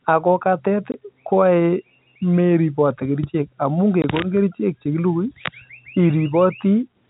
ako koraa meribotii kerichek akoi